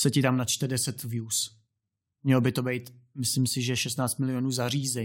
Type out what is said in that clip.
se ti tam načte 10 views. Mělo by to být, myslím si, že 16 milionů zařízení,